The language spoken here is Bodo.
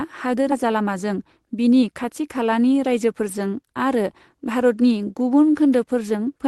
हादोरारि राजा लामाजों बिनि खाथि खालानि रायजोफोरजों आरो भारतनि गुबुन खोन्दोफोरजों